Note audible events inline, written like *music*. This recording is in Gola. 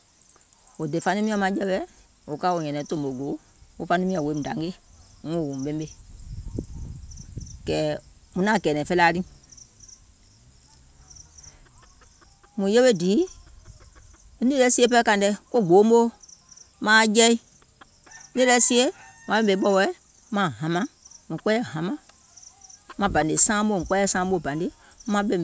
wò dè faniŋ miɔ̀ŋ maŋjɛ̀wɛ wòim dangè, wò ka wò nyɛ̀nɛ̀ŋ tòmò gòò wo faniŋ miɔ̀ŋ wòim dangè wuŋ wòuŋ ɓemè, kɛ̀ muŋ naȧŋ kɛ̀ɛ̀nɛ̀ŋ felaa niŋ. Mùŋ yewe dìì nìì lɛ kàìŋ nɛ sie ko gboo moo maaŋ jɛi, *noise* nìì lɛ sie maŋ ɓèmè ɓɔ̀wɔ̀ɛ maŋ hȧmȧŋ, mùŋ kpɛɛyɛ̀ hȧmaŋ maŋ bȧnè saaŋ moo mùŋ kpɛɛyɛ̀ saaŋ moo bȧne maŋ ka maŋ